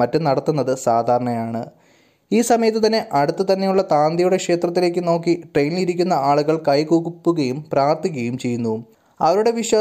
മറ്റും നടത്തുന്നത് സാധാരണയാണ് ഈ സമയത്ത് തന്നെ അടുത്തു തന്നെയുള്ള താന്തിയുടെ ക്ഷേത്രത്തിലേക്ക് നോക്കി ട്രെയിനിലിരിക്കുന്ന ആളുകൾ കൈകൂപ്പുകയും പ്രാർത്ഥിക്കുകയും ചെയ്യുന്നു അവരുടെ വിശ്വാസം